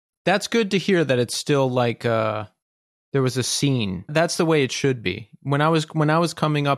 that's good to hear that it's still like uh there was a scene that's the way it should be when I was when I was coming up